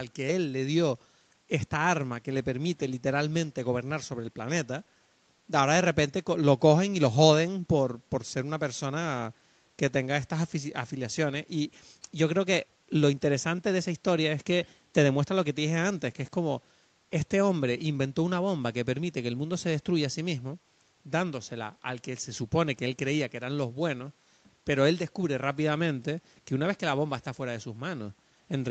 al que él le dio esta arma que le permite literalmente gobernar sobre el planeta, ahora de repente lo cogen y lo joden por, ser una persona que tenga estas afiliaciones. Y yo creo que lo interesante de esa historia es que te demuestra lo que te dije antes, que es como este hombre inventó una bomba que permite que el mundo se destruya a sí mismo, dándosela al que se supone que él creía que eran los buenos, pero él descubre rápidamente que una vez que la bomba está fuera de sus manos, en